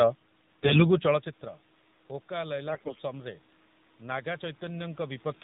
ତେଲୁଗୁ ଚଳଚ୍ଚିତ୍ର 'ଓକା ଲୈଲା କୋସମ ', ରେ ନାଗା ଚୈତନ୍ୟଙ୍କ ବିପକ୍ଷରେ